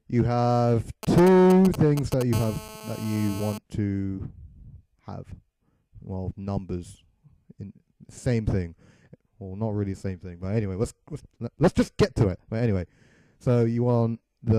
you have two things that you have that you want to have. Well, numbers in, same thing. Well, not really the same thing, but anyway, let's, let's let's just get to it. But anyway, so you want